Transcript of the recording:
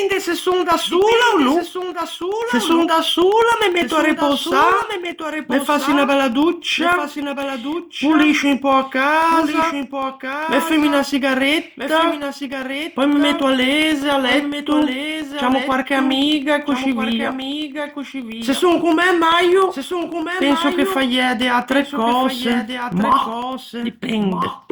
Dipende se son da sola ò no. Se son da sola, me metto à repösâ, me fasso unna bella doccia, poliscio un pö a casa, me fummo unna çigaretta, pöi me metto à leze à letto, ciammo quarche amiga, e coscì via. Se son con mæ maio penso che faiæ de atre cöse. Mah, dipende.